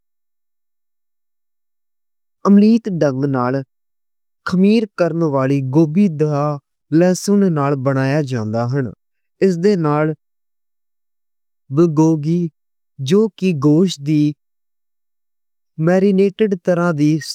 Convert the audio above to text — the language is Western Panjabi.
عمیق ڈھنگ نال خمیر کرن والی گوبھی تے لہسن نال بنایا جاندا ہے۔ اس دے نال بلگوگی جو کہ گوشت دی میرینیٹڈ طرح دی